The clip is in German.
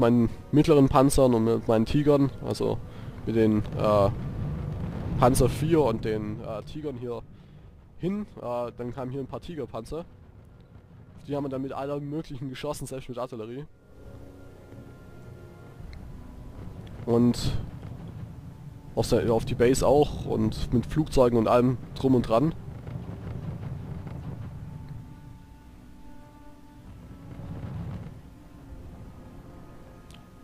meinen mittleren Panzern und mit meinen Tigern, also mit den äh, Panzer 4 und den äh, Tigern hier hin. Äh, dann kamen hier ein paar Tigerpanzer. Auf die haben wir dann mit aller möglichen geschossen, selbst mit Artillerie. Und auf, der, auf die Base auch und mit Flugzeugen und allem drum und dran.